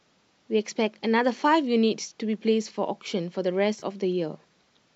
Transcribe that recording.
we expect another five units to be placed for auction for the rest of the year